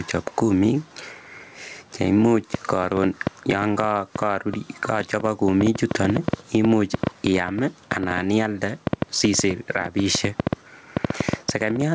kochob kumik nee imuch koron yoon korur kochobok kumichuton imuch iyam anan ialde sisich rabishek, sekemiat